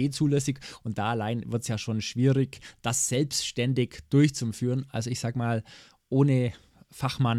zulässig und da allein wird es ja schon schwierig, das selbstständig durchzuführen. Also ich sag mal, ohne Fachmann